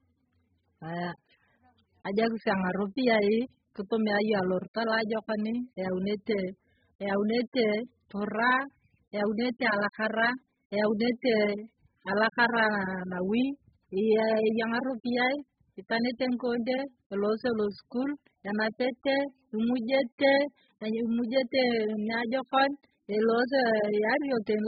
Aya, ajokisi ang’aropiyai kitumia ong’o alorot aloajokoni eyaunete, eyaunete puraha, eyaunete alakara, eyaunete alakara anawui ee eya ng’aropiyae itainete ng’ikon de, elose losokul enapete, imujete, imujeta niajokon elosee iyari yong teni